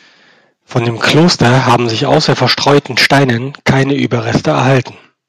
Von dem Kloster haben sich außer verstreuten Steinen keine Überreste erhalten.